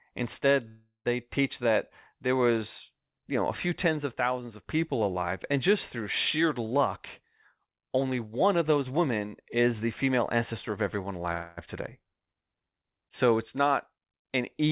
Instead, they teach that there was, you know, a few tens of thousands of people alive, and just through sheer luck, only one of those women is the female ancestor of everyone alive today. So it's not an Eve